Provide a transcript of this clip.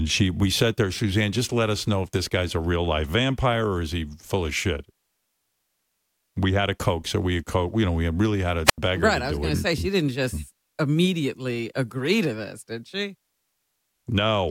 she, we said there, Suzanne, just let us know if this guy's a real life vampire or is he full of shit we had a coke, so we had coke, you know we really had a beggar right i was going to say she didn't just immediately agree to this did she no,